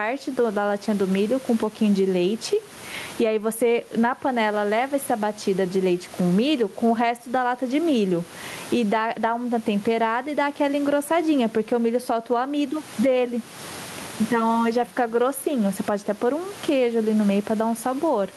parte do- da latinha do milho com um pouquinho de leite, e aí você, na panela, leva essa batida de leite com milho com o resto da lata de milho. E dá, dá uma temperada e dá aquela engrossadinha, porque o milho solta o amido dele. Então já fica grossinho. Você pode até pôr um queijo ali no meio para dar um sabor.